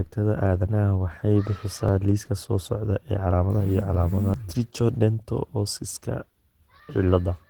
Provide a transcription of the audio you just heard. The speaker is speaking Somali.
Aragtiyaha Aanadanaha waxay bixisaa liiska soo socda ee calaamadaha iyo calaamadaha Tricho dento ossiska cilada.